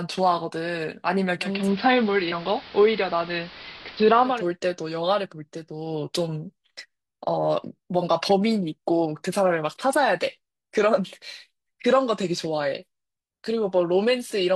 좋아하거든. 아니면 경찰물 이런 거? 오히려 나는 그 드라마를 볼 때도 영화를 볼 때도 좀, 어, 뭔가 범인이 있고 그 사람을 막 찾아야 돼. 그런, 그런 거 되게 좋아해. 그리고 뭐 로맨스 이런